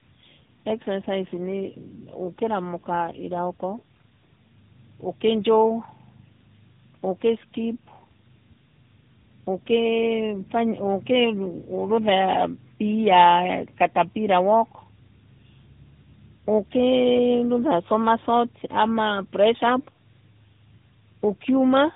exercise ni ukiramuka irauko ukijoy ukiskip ukii ukii rutha PE ya catapillar walk ukkirutha soma sot